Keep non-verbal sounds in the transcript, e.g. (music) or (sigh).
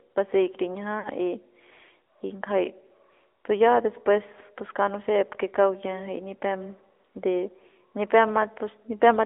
baseik rinjia (noise) y ngajay ya después ous kauk nusep que kauk ya nipem de nipem ma